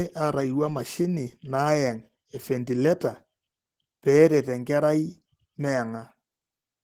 aatayiewua emashini naayang' (Efentileta) peeret enkerai meyang'a.